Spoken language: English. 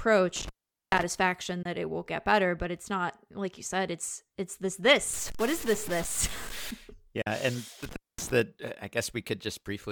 approach satisfaction that it will get better, but it's not like you said, it's it's this this. What is this this? Yeah, and the that uh, I guess we could just briefly